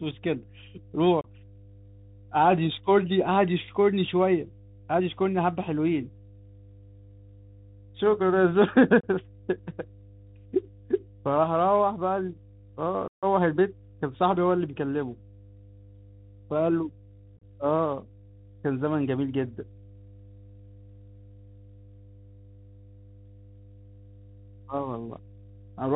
مشكله روح قعد يشكرني قعد يشكرني شويه قعد يشكرني حبه حلوين شكرا يا زلمه فراح روح بقى ال- اه روح البيت كان صاحبي هو اللي بيكلمه فقال له اه كان زمن جميل جدا اه والله انا